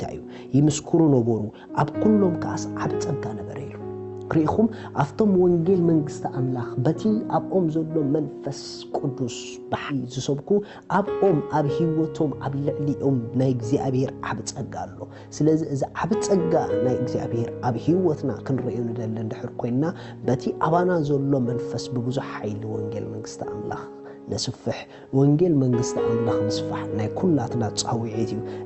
እዩ ይምስክሩ ነበሩ ኣብ ኩሎም ከዓስ ዓብ ፀጋ ነበረ ርኢኹም ኣብቶም ወንጌል መንግስቲ ኣምላኽ በቲ ኣብኦም ዘሎ መንፈስ ቅዱስ ብሓይሊ ዝሰብኩ ኣብኦም ኣብ ሂወቶም ኣብ ልዕሊኦም ናይ እግዚኣብሔር ዓብ ፀጋ ኣሎ ስለዚ እዚ ዓብ ፀጋ ናይ እግዚኣብሔር ኣብ ሂወትና ክንርዩ ንደለ ንድሕር ኮይንና በቲ ኣባና ዘሎ መንፈስ ብብዙሕ ሓይሊ ወንጌል መንግስቲ ኣምላኽ نسفح وانجيل من قصد الله مسفح ناي كلاتنا تصاوعيتي